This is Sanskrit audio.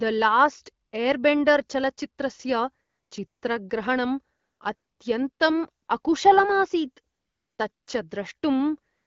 द लास्ट् एर्बेण्डर् चलच्चित्रस्य चित्रग्रहणम् अत्यन्तम् अकुशलम् आसीत्, तच्च द्रष्टुं